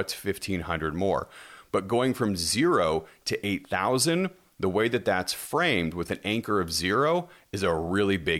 1500 more? But going from 0 to 8000, the way that that's framed with an anchor of 0 is a really big